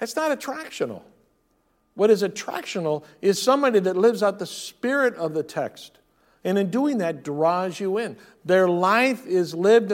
that's not attractional what is attractional is somebody that lives out the spirit of the text and in doing that draws you in their life is lived